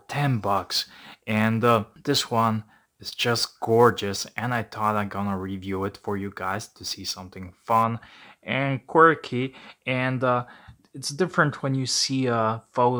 10 bucks. And uh, this one is just gorgeous, and I thought I'm gonna review it for you guys to see something fun and quirky. And uh, it's different when you see a